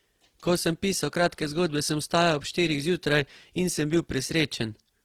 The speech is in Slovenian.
Ko sem pisal kratke zgodbe, sem vstajal ob štirih zjutraj in sem bil presrečen.